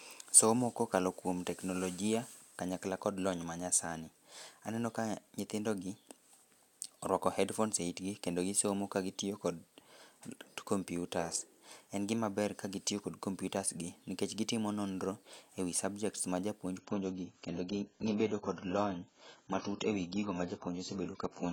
Somo kokalo kuom teknolojia kanyakla kod lony manyasani, aneno ka nyithindogi orwako headphones e itgi kendo gisomo kagitiyo kod computers, en gimaber ka gitiyo kod computers gi nikech gitimo nonro ewii subjects ma japuonj puonjogi kedo gibedo kod lony matut ewii gigo ma japuonj osebedo ka